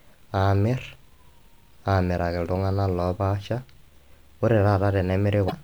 amir, amiraki iltung'anak lopaasha, ore taata tenemiri